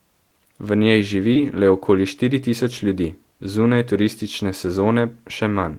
V njej živi le okoli štiri tisoč ljudi, zunaj turistične sezone še manj.